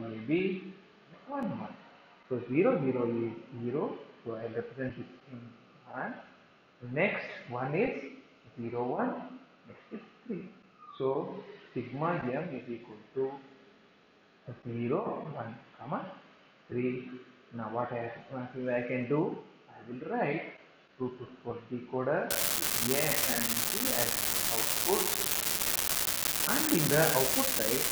A B 1, 1. So 0, 0 is 0. So I represent it in and next one is 0 1 next is 3 so sigma m is equal to 0 1 comma 3 now what I, I can do I will write 2 to 4 decoder with A and B as my outputs and in the output side